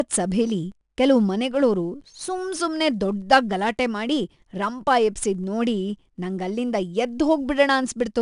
ಸಭೆಲಿ ಕೆಲ್ವು ಮನೆಗಳೋರು ಸುಮ್ಸುಮ್ನೆ ದೊಡ್ದಾಗ್ ಗಲಾಟೆ ಮಾಡಿ ರಂಪ ಎಬ್ಸಿದ್ ನೋಡಿ ನಂಗ್‌ ಅಲ್ಲಿಂದ ಎದ್ದ್‌ ಹೋಗ್ಬಿಡಣ ಅನ್ಸ್‌ಬಿಡ್ತು.